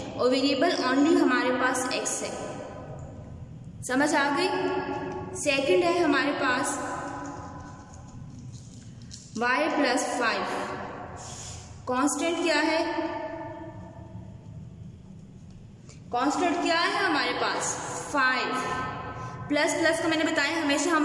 और variable only हमारे पास x है समझ आ गई सेकंड है हमारे पास वाई प्लस फाइव कॉन्स्टेंट क्या है कॉन्स्टेंट क्या है हमारे पास फाइव प्लस प्लस का मैंने बताया हमेशा हम